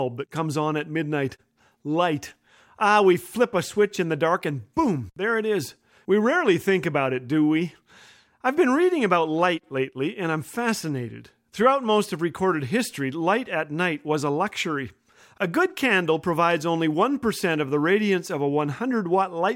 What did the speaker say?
bulb that comes on at midnight? Light. Ah, we flip a switch in the dark and boom, there it is. We rarely think about it, do we? I've been reading about light lately and I'm fascinated. Throughout most of recorded history, light at night was a luxury. A good candle provides only 1% of the radiance of a 100 watt light